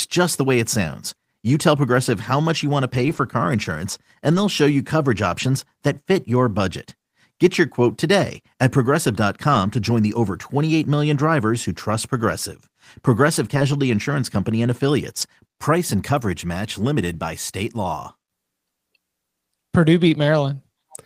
just the way it sounds. You tell Progressive how much you want to pay for car insurance, and they'll show you coverage options that fit your budget. Get your quote today at progressive.com to join the over 28 million drivers who trust Progressive. Progressive Casualty Insurance Company and Affiliates. Price and coverage match limited by state law. Purdue beat Maryland.